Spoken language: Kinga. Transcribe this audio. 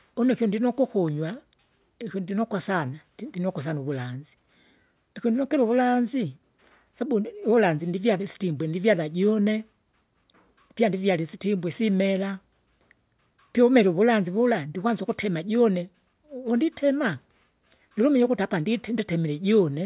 une kyondinokwa ukunywa, ikindinokwa sana ndinikwa sana uvulanzi, ikunukire uvulanzi sabu ni uvulanzi ndivyale isitimbwe ndivyala june pyandivyale isitimbwe simera, pyoumire uvulanzi vula ndikwanza ukutema june. Unditema nilumie ukuti apa ndite nditemere june,